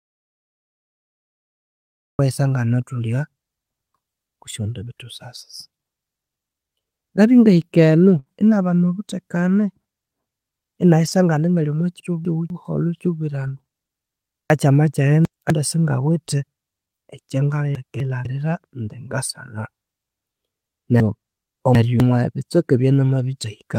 yiwayisangana thulya okwasyandibithosisa sisa ngabya ngahika eno yinabana obuthekane yingayisangna yingali omwa kihugho kyobuholho, kyobwiranda, ngakyama kya- enda singawithe ekya ngayilhalikirira indi ngasagha neryo omwa bitsweka ebyanamabithahikamu